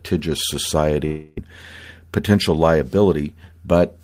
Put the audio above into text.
litigious society potential liability, but